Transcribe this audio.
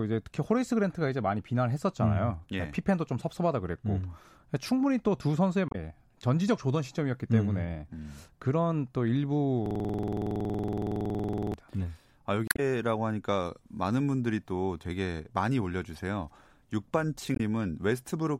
이제 특히 호레이스 그랜트가 이제 많이 비난을 했었잖아요. 음. 예. 그러니까 피펜도 좀 섭섭하다 그랬고 음. 그러니까 충분히 또 두 선수의 게 전지적 조던 시점이었기 때문에 음. 음. 그런 또 일부 갑니다. 네. 아 여기 관계라고 하니까 많은 분들이 또 되게 많이 올려주세요. 육반칙님은 웨스트브룩하고